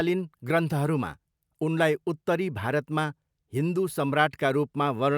ग्रन्थहरूमा उनलाई उत्तरी भारतमा हिन्दु सम्राटका रूपमा